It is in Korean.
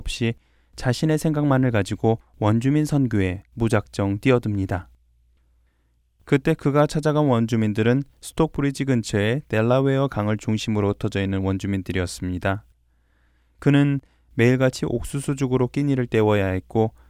없이 자신의 생각만을 가지고 원주민 선교에 무작정 뛰어듭니다. 그때 그가 찾아간 원주민들은 스톡브리지 근처의 델라웨어 강을 중심으로 흩어져 있는 원주민들이었습니다. 그는 매일같이 옥수수죽으로 끼니를 때워야 했고